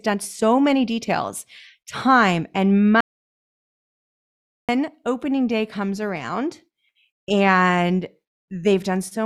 done. So many details, time and then opening day comes around and they've done so